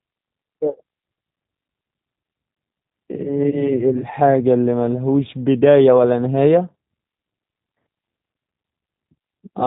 ايه الحاجة اللي ملهوش بداية ولا نهاية